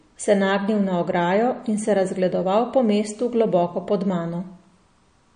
se nagnil na ograjo in se razgledoval po mestu globoko pod mano.